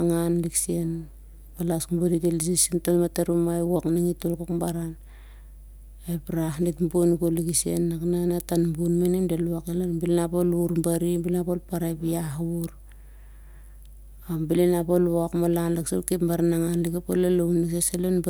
angan lik sen. Palas kobot dit el hisis kating on toh matarumai wok ning i tol kok baran. Del bonbon liki sen nak nah a tan bun mah. Bel unap ol wur barim bel unap ol parai ep iah wur. Ap bel inap ol wok mah ol han lik sah ol kep baranangan lik ap ol lalaum liki sai lon